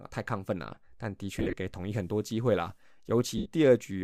太亢奋了，但的确也给统一很多机会啦。尤其第二局